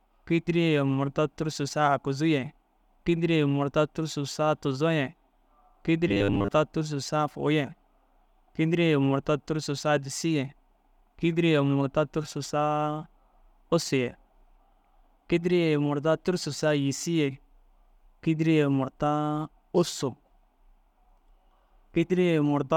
kîdiri ye murta tûrusu saa akuzuu ye, kîdiri ye murta tûrusu saa tuzoo ye, kîdiri ye murta tûrusu saa fôu ye, kîdiri ye murta tûrusu saa disii ye, kîdiri ye murta tûrusu saa ussu ye, kîdiri ye murta tûrusu saa yîsii ye, kîdiri ye murtaa ussu. Kîdiri ye murta